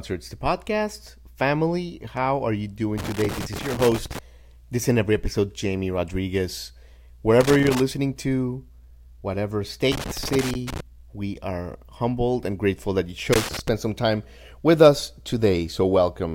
Concerts, the podcast. Family, how are you doing today? This is your host, this and every episode, Jamie Rodriguez. Wherever you're listening to, whatever state, city, we are humbled and grateful that you chose to spend some time with us today. So, welcome.